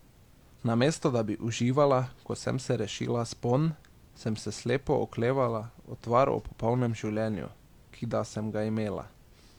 Namesto da bi uživala, ko sem se rešila spon, sem se slepo oklepala utvar o popolnem življenju, ki da sem ga imela.